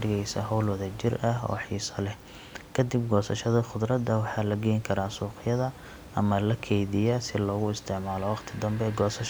dhigaysa hawl wadajir ah oo xiiso leh. Kadib goosashada, khudradda waxaa la geyn karaa suuqyada ama la keydiyaa si loogu isticmaalo waqti dambe. Goosashada